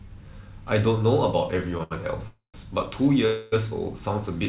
I don't know about everyone else but two years old sounds a bit